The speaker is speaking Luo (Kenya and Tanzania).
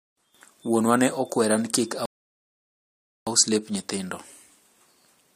wuonwa ne okwera ni kik aus lep nyithindo